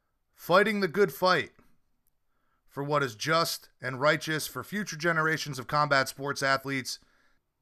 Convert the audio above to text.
fighting the good fight for what is just and righteous for future generations of combat sports athletes.